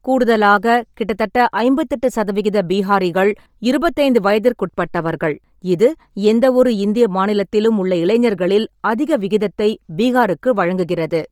கூடுதலாக, கிட்டத்தட்ட ஐம்பத்தெட்டு சதவிகித பீஹாரிகள் இருபத்தி ஐந்து வயதிற்குட்பட்டவர்கள், இது எந்தவொரு இந்திய மாநிலத்திலும் உள்ள இளைஞர்களில் அதிக விகிதத்தை பீகாருக்கு வழங்குகிறது.